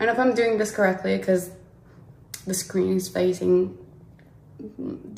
I don't know if I'm doing this correctly because the screen is facing